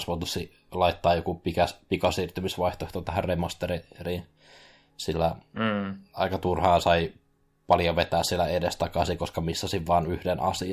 voitu laittaa joku pikas, pikasiirtymisvaihtoehto tähän remasteriin, sillä mm. aika turhaa sai paljon vetää siellä edestakaisin, koska missasin vaan yhden asian,